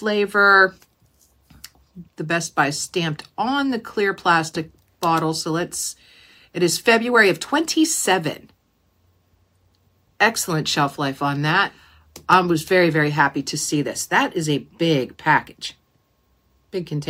flavor. The Best Buy stamped on the clear plastic bottle. So let's, it is February of 27. Excellent shelf life on that. I was very, very happy to see this. That is a big package, big